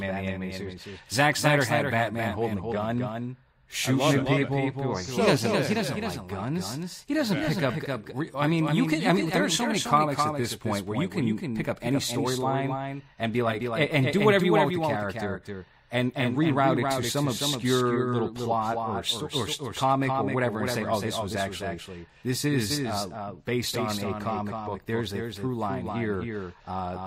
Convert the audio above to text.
Batman the animated series. Zack Snyder had Batman holding a gun, shooting at it. people. People are like, so he doesn't he doesn't like guns. He doesn't yeah. pick up. I mean, you can. I mean, there are so many comics at this point where you can pick up any storyline and be like, and do whatever you want with the character and and reroute it to some obscure little plot or or comic or whatever, and say, oh, this was actually this is uh, based on a comic book. There's a through line here,